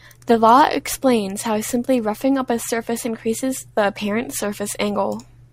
The law explains how simply roughing up a surface increases the apparent surface angle.